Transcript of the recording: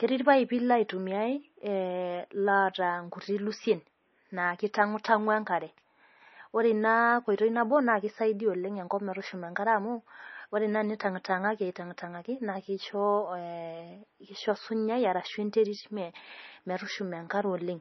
Keetii irpaipi loitumie loota inkutiii lusien naa kitang'u tang'u enkare. Ore ina koitoi naboo naa keisidai oleng' enkop metushuma enkare amuu ore naa tenitang'tang'aki atang' tang'aki naa kisho kisho osunyai ashu enterit metushuma enkare oleng'